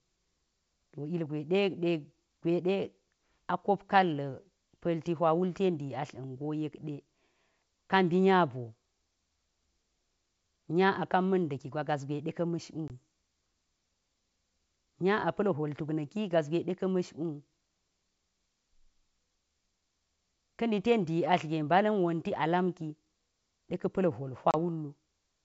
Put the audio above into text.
To ilgwe ɗe yek ɗe gwe ɗe a kop kaalla̱ pa̱lti hwa wul ten dii atlla̱n go yek ɗe ka mbi nya boo, nya a kan ma̱nda̱ki gwa gas gwe ɗe ka̱ ma̱sh wu. Nya pa̱l hwol tuk na̱ki gas gwe ɗe ka̱ ma̱sh wu. Ka̱ni ten dii atl ge mbala̱n wonti a lamkii ɗe ka̱ pa̱l hwol hwa wullu.